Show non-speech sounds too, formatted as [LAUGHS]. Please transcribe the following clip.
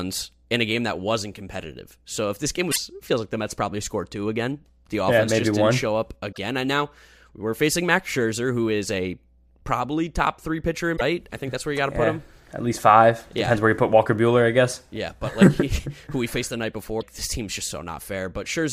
runs in a game that wasn't competitive. So if this game feels like the Mets probably scored two again. The offense yeah, just didn't show up again. And now we're facing Max Scherzer, who is a probably top three pitcher in right? I think that's where you got to yeah. put him at least five. Yeah. Depends where you put Walker Buehler, I guess. Yeah, but like he, [LAUGHS] who we faced the night before, like this team's just so not fair. But Scherzer's